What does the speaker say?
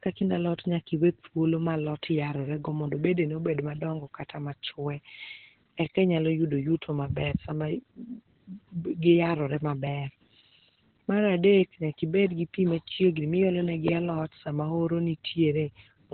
ka kind alot nyaka iwe thuolo ma lot yarorego mondo bedene obed madongo kata machwe, eka inyalo yudo yuto maber, sama giyarore maber. Mar adek ,nyaka ibed gi pi machiegni miolonegi alot sama oro nitiere